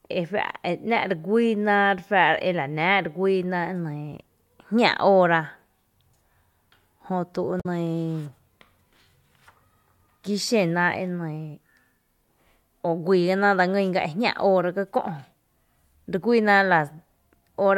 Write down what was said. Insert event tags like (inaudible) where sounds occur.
e fá’ e ‘ná’ re guíina re faa’ara e la nⱥⱥ re fáá’ra jñⱥ óora jötu e nɇɇ kí xena e nɇɇ’ o guiina gá dse ngýn gá e jñⱥ óora ká kö’ re guíina a la (hesitation) óora